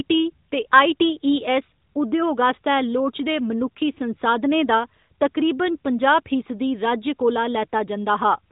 IT. ते ITES. उद्योग आस्तै लोड़चदे मनुक्खी संसाधनें दा तकरीबन पंजाह्‌ फीसदी राज्य कोला लैता जंदा हा।